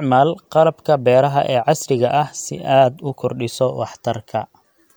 Isticmaal qalabka beeraha ee casriga ah si aad u kordhiso waxtarka.